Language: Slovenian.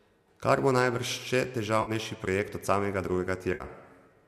Kar bo najbrž še težavnejši projekt od samega drugega tira ...